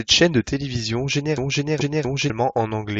chaîne de télévision généraliste principalement en anglais